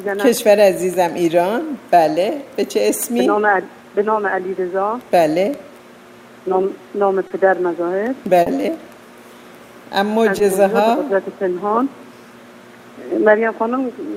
میزنم کشور عزیزم ایران بله به چه اسمی به نام, علی رضا بله نام, نام پدر مظاهر بله اما جزه ها پنهان مریم خانم